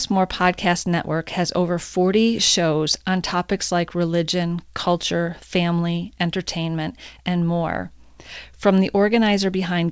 More Podcast Network has over 40 shows on topics like religion, culture, family, entertainment, and more. From the organizer behind